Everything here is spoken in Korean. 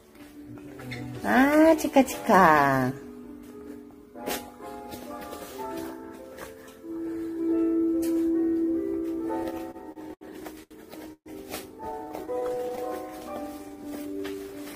아, 치카치카.